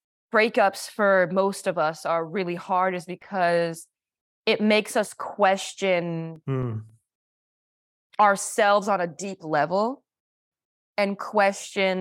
breakups for most of us are really hard is because it makes us question mm. ourselves on a deep level and question